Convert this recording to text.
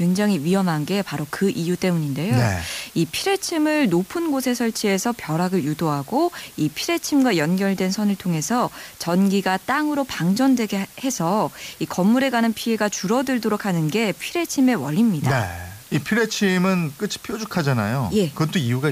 굉장히 위험한 게 바로 그 이유 때문인데요. 네. 이피뢰침을 높은 곳에 설치해서 벼락을 유도하고 이피뢰침과 연결된 선을 통해서 전기가 땅으로 방전되게 해서 이 건물에 가는 피해가 줄어들도록 하는 게 피뢰침의 원리입니다. 네. 이피뢰침은 끝이 뾰족하잖아요. 예. 그것도 이유가